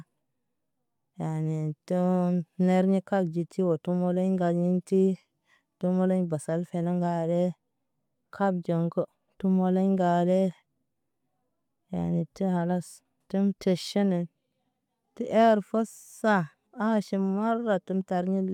Yani doom mɛrli ka ɟiti oto mɔlɛm ŋgal nɛn ti tu mɔlɛɲ basal fɛnɛ ŋga le. Kaat jiŋ ko tu mɔlɛɲ ŋga le. Yani da kalas tum teʃa nɛɲ. Ti ɛr fasaa aʃe maarat tum tar ɲɛ